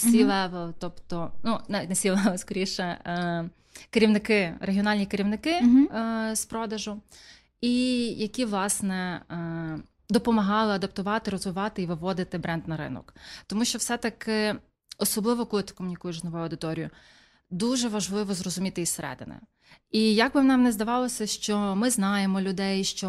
C-level, тобто, ну навіть не сіле, скоріше е, керівники, регіональні керівники mm-hmm. е, з продажу, і які власне. Е, Допомагала адаптувати, розвивати і виводити бренд на ринок, тому що все-таки, особливо коли ти комунікуєш з новою аудиторією, дуже важливо зрозуміти із середини. І як би нам не здавалося, що ми знаємо людей, що